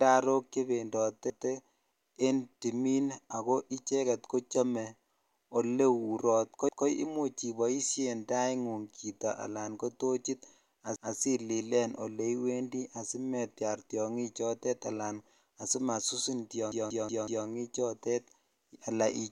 indarok chebendote en timiin ak ko icheket kochome oleurot ko imuch iboishen taing'ung chito alaan ko tochit asililen oleiwendi asimetiar tiong'i chotet alaan asimasusin tiong'i chotet alaa